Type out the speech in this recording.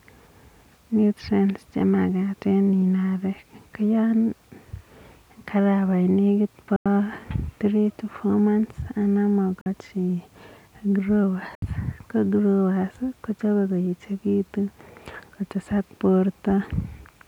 nutrients che magat en arek. Karabai negit koit three to four months, anan agochi growers, si kotesat borto.